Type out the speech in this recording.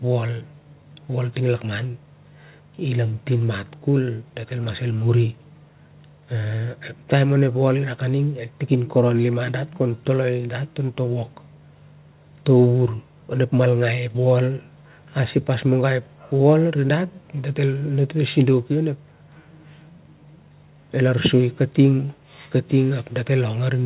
wol ting lakman i la mtin mat kol dat el mas muri dat el tincoron liman an to wok to iar onep alngai ep wol ai i paspungai ep wol arin dat el sidok i onep el ason katung ap dat el long arin